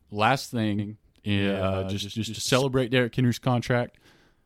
last thing, uh, just just to celebrate Derrick Henry's contract,